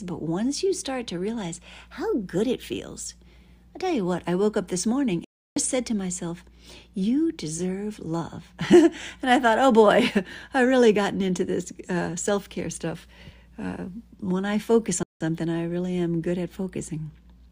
but once you start to realize how good it feels, I tell you what, I woke up this morning just said to myself, You deserve love. and I thought, oh boy, I really gotten into this uh, self care stuff uh, when I focus something, I really am good at focusing.